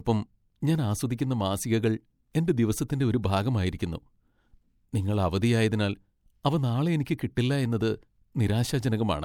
ഞാൻ ആസ്വദിക്കുന്ന മാസികകൾ എന്റെ ദിവസത്തിന്റെ ഒരു ഭാഗമായിരിക്കുന്നു. നിങ്ങൾ അവധിയായതിനാൽ അവ നാളെ എനിക്ക് കിട്ടില്ല എന്നത് നിരാശാജനകമാണ്.